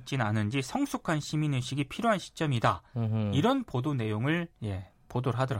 있지는 않은지 성숙한 시민 의식이 필요한 시점이다. 으흠. 이런 보도 내용을 예, 보도를 하더라고요.